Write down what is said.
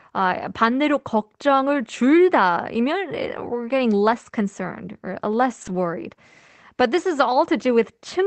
Uh, 반대로 걱정을 줄다이면 uh, we're getting less concerned or uh, less worried. But this is all to do with